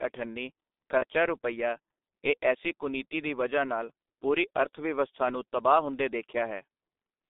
ਅਠੱਨੀ, ਖਰਚਾ ਰੁਪਇਆ ਇਹ ਐਸੀ ਕੁਨੀਤੀ ਦੀ ਵਜ੍ਹਾ ਨਾਲ ਪੂਰੀ ਅਰਥਵਿਵਸਥਾ ਨੂੰ ਤਬਾਹ ਹੁੰਦੇ ਦੇਖਿਆ ਹੈ।